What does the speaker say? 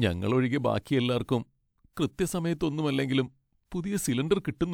ഞങ്ങൾ ഒഴികെ ബാക്കി എല്ലാർക്കും കൃത്യസമയത്തൊന്നുമല്ലെങ്കിലും പുതിയ സിലിണ്ടർ കിട്ടുന്നുണ്ട്.